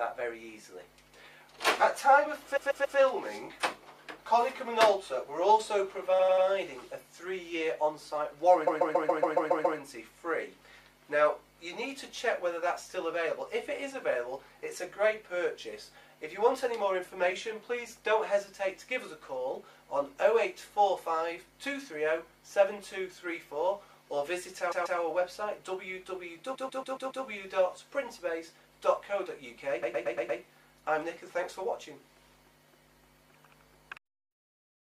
that very easily. At time of filming, Konica Minolta were also providing a three-year on-site warranty free. Now, you need to check whether that's still available. If it is available, it's a great purchase. If you want any more information, please don't hesitate to give us a call on 0845 230 7234 or visit our website www.printerbase.co.uk. I'm Nick and thanks for watching.